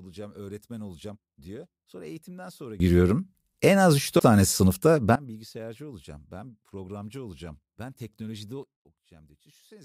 olacağım, öğretmen olacağım diyor. Sonra eğitimden sonra giriyorum. En az 3-4 tane sınıfta ben bilgisayarcı olacağım, ben programcı olacağım, ben teknolojide okuyacağım diyor. Düşünsenize